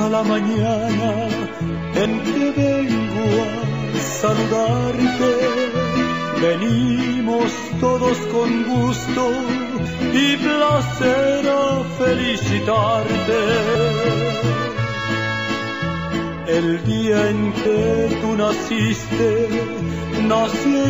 la mañana que vengo a saludarte. Venimos todos con gusto y placer a felicitarte el día en que tú naciste, nacieron